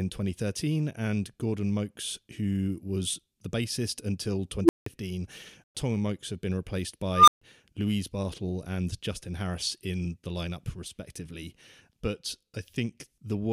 in 2013, and Gordon Moakes, who was the bassist until 2015. Tong and Moakes have been replaced by Louise Bartle and Justin Harris in the lineup, respectively but I think the